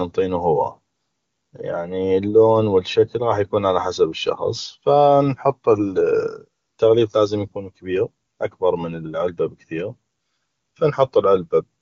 ننطينو هو يعني اللون والشكل يكون على حسب الشخص ف نحط التغليف لازم يكون كبيغ اكبغ من العلبه بكثيغ فنحط العلبه